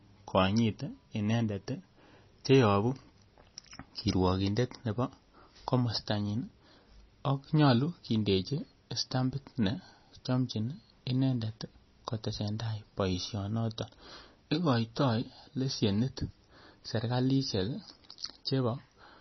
konyit inendet ii cheyobu kirwogindet nebo komostanyin ii ak nyoluu kindeji stampit ne chomchin inendet kotesen tai boision noton. Igoito leshenit serkalishek chebo